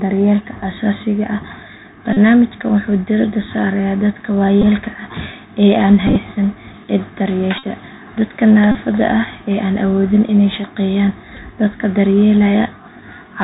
daryeelka aasaasiga ah. Barnaamijkan wuxuu diiradda saarayaa dadka waayeelka ah ee aan haysan cid daryeesha, dadka naafada ah ee aan awoodin inay shaqeeyaan, dadka daryeelaya